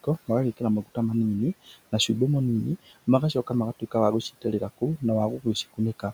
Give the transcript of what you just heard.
magagĩkĩra maguta manini na cumbe munini magacoka magatuika agũcitĩrĩra kũu na wagũcikunĩka